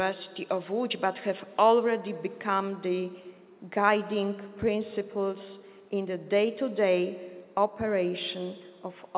University of Łódź, but have already become the guiding principles in the day-to-day -day operation of